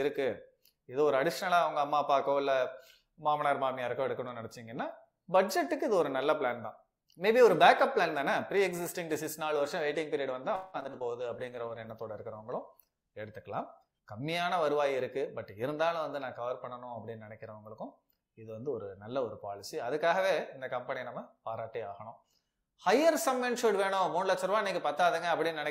இருக்குது இது ஒரு அடிஷ்னலாக அவங்க அம்மா அப்பாக்கோ இல்லை மாமனார் மாமியாருக்கோ எடுக்கணும்னு நினச்சிங்கன்னா பட்ஜெட்டுக்கு இது ஒரு நல்ல பிளான் தான் மேபி ஒரு பேக்கப் பிளான் தானே ப்ரீ எக்ஸிஸ்டிங் டிசிஸ் நாலு வருஷம் வெயிட்டிங் பீரியட் வந்தால் வந்துட்டு போகுது அப்படிங்கிற ஒரு எண்ணத்தோடு இருக்கிறவங்களும் எடுத்துக்கலாம் கம்மியான வருவாய் இருக்குது பட் இருந்தாலும் வந்து நான் கவர் பண்ணணும் அப்படின்னு நினைக்கிறவங்களுக்கும் இது வந்து ஒரு நல்ல ஒரு பாலிசி அதுக்காகவே இந்த கம்பெனியை நம்ம பாராட்டி ஆகணும் ஹையர் சம் இன்சூர்ட் வேணும் மூணு லட்ச ரூபா இன்னைக்கு பத்தாதுங்க அப்படின்னு